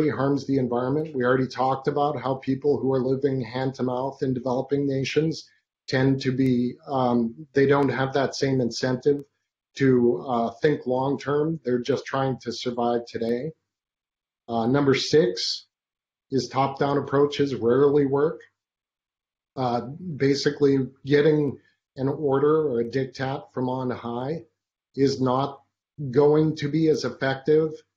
harms the environment. We already talked about how people who are living hand to mouth in developing nations tend to be, um, they don't have that same incentive to uh, think long term. They're just trying to survive today. Uh, number six is top down approaches rarely work. Uh, basically, getting an order or a diktat from on high is not going to be as effective